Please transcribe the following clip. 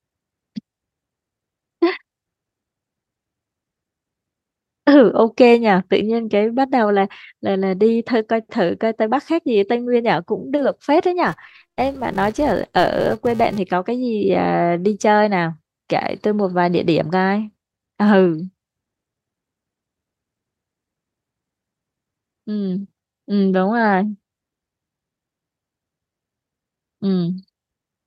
ừ ok nha. Tự nhiên cái bắt đầu là là là đi thử coi thử coi Tây Bắc khác gì Tây Nguyên nhở cũng được phết đấy nhở. Em mà nói chứ ở, ở quê bạn thì có cái gì à, đi chơi nào? Kể tôi một vài địa điểm coi. Ừ, ừ, ừ đúng rồi. Ừ,